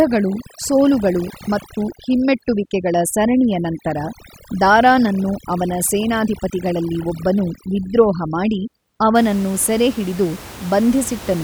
ಯುದ್ಧಗಳು, ಸೋಲುಗಳು ಮತ್ತು ಹಿಮ್ಮೆಟ್ಟುವಿಕೆಗಳ ಸರಣಿಯ ನಂತರ, ದಾರಾನನ್ನು ಅವನ ಸೇನಾಧಿಪತಿಗಳಲ್ಲಿ ಒಬ್ಬನು ವಿದ್ರೋಹ ಮಾಡಿ, ಅವನನ್ನು ಸೆರೆಹಿಡಿದು ಬಂಧಿಸಿಟ್ಟನು.